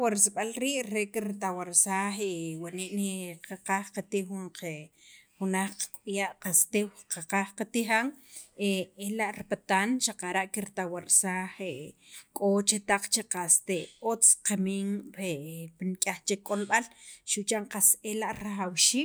tawarsib'al rii', re kirtawarsaj wani' ne qaqaj qatij jun laj qak'uya' qas teew qaqaj qatijan ela' ripataan, xaqara' kirtawarsaj k'o chetaq qas otz qamin pe nik'yaj chek k'olb'al xu' chan ela' qas rajawxiik